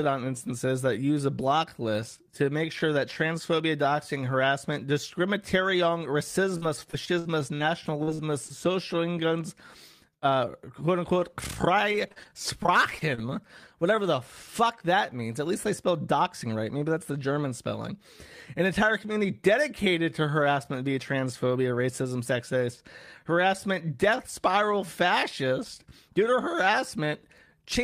instances that use a block list to make sure that transphobia, doxing, harassment, discriminatarian, racismus, fascismus, nationalismus, social inguns, uh, quote unquote, Freisprachen, whatever the fuck that means. At least they spelled doxing right. Maybe that's the German spelling. An entire community dedicated to harassment via transphobia, racism, sexist, harassment, death spiral, fascist, due to harassment Ching